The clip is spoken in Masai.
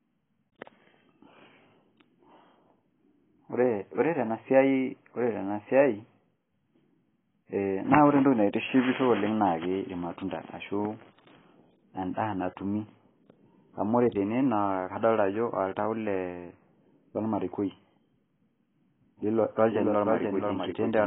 Ore tenasiai, ore tenasiai na ore entoki naitishipisho oleng na keji irmatunda arashu endaa natumi. Amu ore tene naa kadolta ajo oltau le lormarikoi, lolchani lormarikoi, enkitende